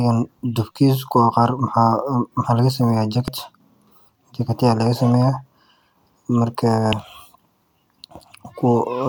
haaya kuwa qaar jakad ayaa laga sameeya